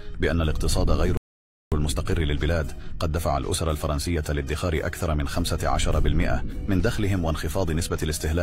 بأن الاقتصاد غير المستقر للبلاد قد دفع الأسر الفرنسية لادخار أكثر من 15% من دخلهم وانخفاض نسبة الاستهلاك